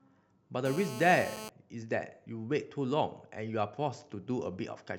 but the risk there is that you wait too long and you're forced to do a bit of catch